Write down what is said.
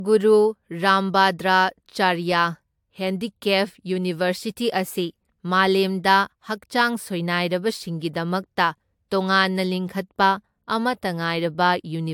Rambhadracharya handicap university ꯑꯁꯤ ꯃꯥꯂꯦꯝꯗ ꯍꯛꯆꯥꯡ ꯁꯣꯏꯅꯥꯏꯔꯕꯁꯤꯡꯒꯤꯗꯃꯛꯇ ꯇꯣꯉꯥꯟꯅ ꯂꯤꯡꯈꯠꯄ ꯑꯃꯇ ꯉꯥꯏꯔꯕ